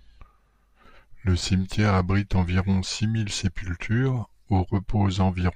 Le cimetière abrite environ six mille sépultures où reposent environ